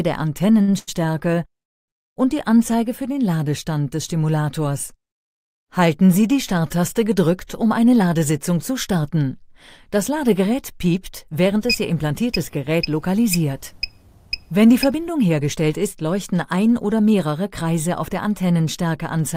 der Antennenstärke und die Anzeige für den Ladestand des Stimulators. Halten Sie die Starttaste gedrückt, um eine Ladesitzung zu starten. Das Ladegerät piept, während es Ihr implantiertes Gerät lokalisiert. Wenn die Verbindung hergestellt ist, leuchten ein oder mehrere Kreise auf der Antennenstärkeanzeige